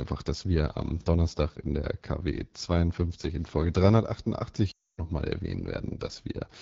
einfach, dass wir am Donnerstag in der KW 52 in Folge 388 nochmal erwähnen werden, dass wir